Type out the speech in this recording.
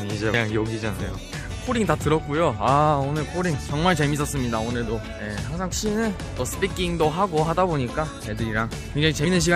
이제 그냥 여기잖아요 코링 다 들었고요 아 오늘 코링 정말 재밌었습니다 오늘도 네, 항상 잉글리시는 또 스피킹도 하고 하다 보니까 애들이랑 굉장히 재밌는 시간인